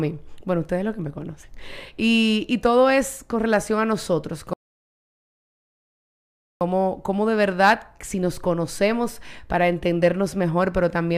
mí. Bueno, ustedes lo que me conocen. Y, todo es con relación a nosotros, cómo, de verdad, si nos conocemos para entendernos mejor, pero también